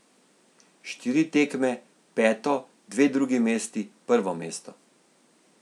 Štiri tekme, peto, dve drugi mesti, prvo mesto.